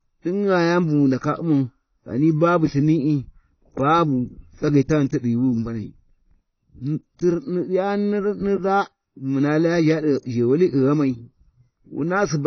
ɗin gha yani bu wu ndaka U’mau, ghani babu Lthini’i babu tsagyi taghin ti yuuwi wi mbanai Tir yani ti ni raa, bu muna laya mh mun ʒha ʒhewali ɗi ghamai, wuna suban